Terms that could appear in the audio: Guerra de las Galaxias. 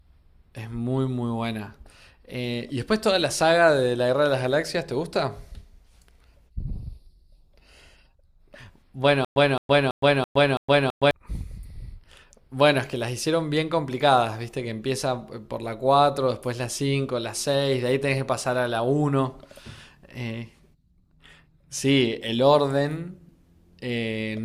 Es muy muy buena. Eh, y después toda la saga de la Guerra de las Galaxias, ¿te gusta? Bueno, bueno, es que las hicieron bien complicadas, viste que empieza eh, por la 4, después la 5, la 6, de ahí tenés que pasar a la uno. Eh, Sí, el orden eh,